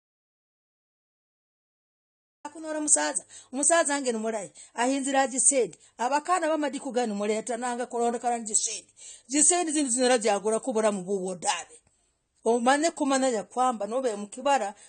ndakanyolah msazaa msaza wag havenazisendii msazah wag nimlahi hahizirah avenazisendii wavakanah wamadiku nganooh vayanzaa vasaza chigirah zisendii zisendii zinoo linyalah kugulah mlammguguo dahv noo manyekumanya yakwamba novemkivalah